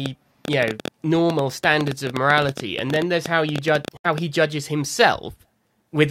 you know, normal standards of morality, and then there's how you judge how he judges himself within